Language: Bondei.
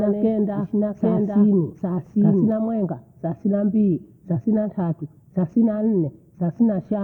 nane, ishini na kenda, thalasini. Thalasini na mwenga, thalasini na mbili, thalasini na tatu, thalasini na nne, thalasini na shano,